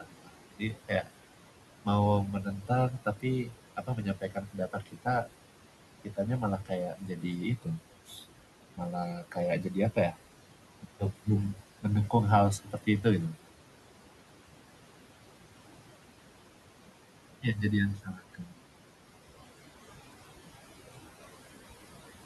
gitu. Jadi kayak mau menentang tapi apa menyampaikan pendapat kita kitanya malah kayak jadi itu malah kayak jadi apa ya mendukung mendukung hal seperti itu gitu loh. Ya jadi yang disalahkan.